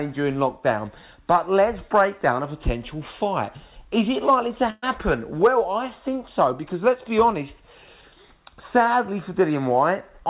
during lockdown. But let's break down a potential fight. Is it likely to happen? Well, I think so, because let's be honest, sadly for Dillian Whyte,